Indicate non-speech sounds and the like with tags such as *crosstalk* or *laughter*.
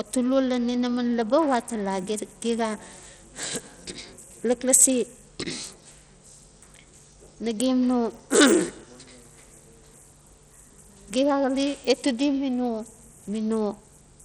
tulo ian inaman laba watala, gem xa *noise* laklasi *noise* nagen no *noise* ge xo xale etudin mi no-mi no